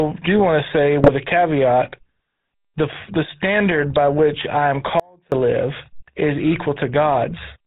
do want to say with a caveat, the the standard by which I am called live is equal to God's,